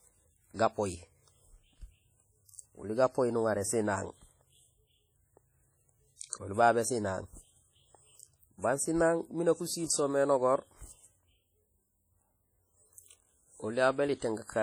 gapooy. Oli gapooy nuŋaré; sinaaŋ, oli babé sinaaŋ. Baan sinaaŋ mi nak gusiil so mé nogoor, oli aw bélitéén